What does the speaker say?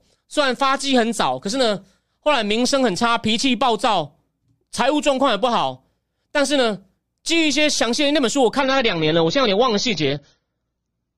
虽然发迹很早，可是呢。后来名声很差，脾气暴躁，财务状况也不好。但是呢，基于一些详细的那本书，我看大概两年了，我现在有点忘了细节。